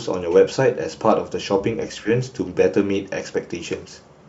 on your website as part of the shopping experience to better meet expectations